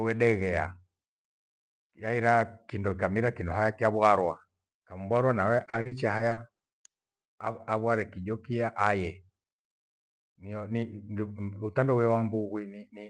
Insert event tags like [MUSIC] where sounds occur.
niuwedeghea. Yaira kindo kamira kinohakyabarwa kamborwa nae harichia haya aware kijo kiya aye. Ni [HESITATION] utando uwe wa mbughi ni-